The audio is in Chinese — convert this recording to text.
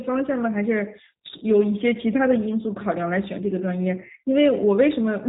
方向呢，还是有一些其他的因素考量来选这个专业？因为我为什么